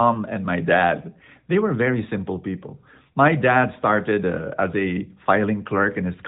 and my dad. They were very simple people. My dad started uh, as a filing clerk in his